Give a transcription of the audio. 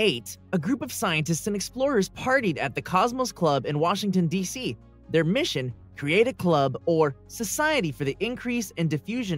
a group of scientists and explorers partied at the Cosmos Club in Washington, D.C. Their mission create a club or society for the increase and diffusion